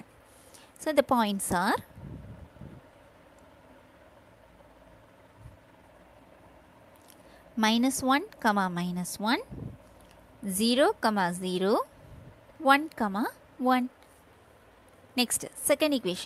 one so the points are minus one comma minus one zero comma zero one comma one next second equation